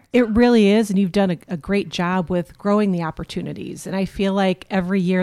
It really is, and you've done a, a great job with growing the opportunities. And I feel like every year